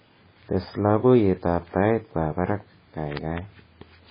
tes loboiyet ab tait kwo barak gaigai